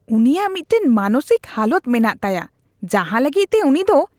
ᱩᱱᱤᱭᱟᱜ ᱢᱤᱫᱴᱟᱝ ᱢᱟᱱᱚᱥᱤᱠ ᱦᱟᱞᱚᱛ ᱢᱮᱱᱟᱜ ᱛᱟᱭᱟ ᱡᱟᱦᱟᱸ ᱞᱟᱹᱜᱤᱫ ᱛᱮ ᱩᱱᱤ ᱫᱚ